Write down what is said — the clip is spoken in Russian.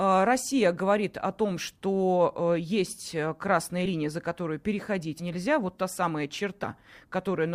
А, Россия говорит о том, что э, есть э, красная линия, за которую переходить нельзя, вот та самая черта, которую